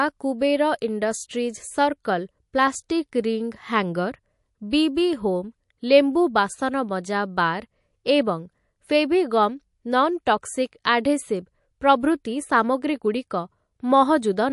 Kuber industries circle plastic ring hanger, BB home ଲେମ୍ବୁ ବାସନମଜା bar ଏବଂ ଫେଭିଗମ୍ ନନ୍ ଟକ୍ସିକ୍‌ ଆଢେସିଭ୍‌ ପ୍ରଭୃତି ସାମଗ୍ରୀଗୁଡ଼ିକ ମହଜୁଦ